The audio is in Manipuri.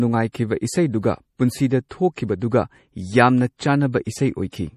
ꯅꯨꯡꯉꯥꯏꯈꯤꯕ ꯏꯁꯩꯗꯨꯒ ꯄꯨꯟꯁꯤꯗ ꯊꯣꯛꯈꯤꯕꯗꯨꯒ ꯌꯥꯝꯅ ꯆꯥꯅꯕ ꯏꯁꯩ ꯑꯣꯏꯈꯤ꯫